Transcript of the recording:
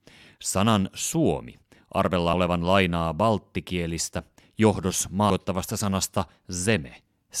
Sanan Suomi arvellaan olevan lainaa balttikielistä, johdos maata tarkoittavasta sanasta zeme –